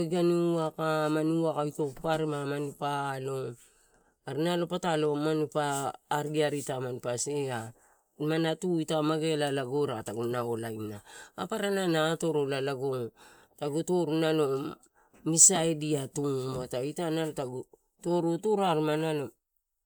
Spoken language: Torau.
idain uwaka, amani uwaka ito paparemai mani alo, are nalo patalo manipa ariarita manipa sea, amana tu ita magealala gore aika tagu naolaina paparala elaena atorola lago toru nalo misaedia tu. Muatai ita nalo tagu toru turarema